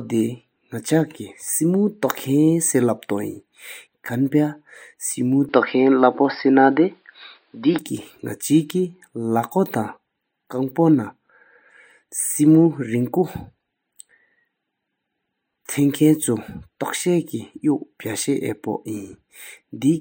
དེ་ ནག་ཆ་ སྐད་ སེ་མུ་ སྟོད་ ཁང་སྲས་ལབ་ཊོ་ ཨིན། ཁང་པ་ སེ་མུ་ སྟོད་ ཁང་ལབ་ བསེ་ན་ དེ་ དེ་སྐད་ ནག་ཆེས་ སྐད་ ལེགས་ ཐང་ ཀོང་པེས་ སེ་མུ་ རིང་གུ་ ཐང་ ཁང་ འཕྲོག་ཞ་སྐད་ ཡོ་ འཕ་ཞ་ཚ་ ཧ་པོ་ཨིན། དེ་